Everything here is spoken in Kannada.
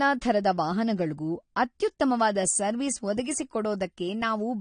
ಥರದ ವಾಹನಗಳ್ಗೂ ಅತ್ಯುತ್ತಮವಾದ ಸರ್ವಿಸ್ ಒದಗಿಸ್ಕೋಡೋದಕ್ಕೆ ನಾವು